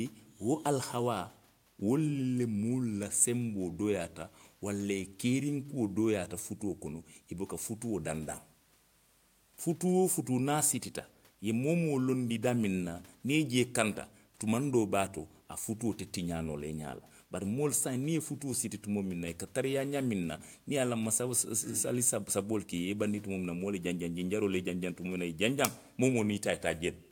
wo alihawaa wolu le ye moolu la senboo dooyaandi, walla i keeriŋ kuo dooyaata futuo kono. i buka futuo dandaŋ. Futuu woo futuu niŋ a sitita. i ye moo woo moo loondi daamiŋ na, niŋ i ye jeekanta. tumaŋ doobaato, a futuo te tiňaa noo la i ňaa la. Bari moolu saayiŋ niŋ i ye futuo siti tumoo miŋ na, i ka tariyaa xaamiŋ na, niŋ i ye alanma saloo, sa. sa, sali saboolu ke. i ye bandii tumoo miŋ na, moolu ye janjaŋ, jinjaroolu ye janjaŋ tumoo minna. i ye janjaŋ. Moo woo moo niŋ i taa ye taa jeeli